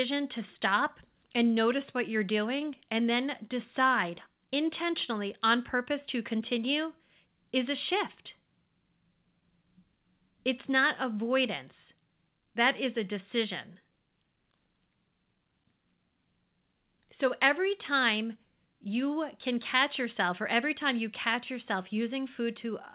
to stop and notice what you're doing and then decide intentionally on purpose to continue is a shift. It's not avoidance, that is a decision. So every time you can catch yourself, or every time you catch yourself using food to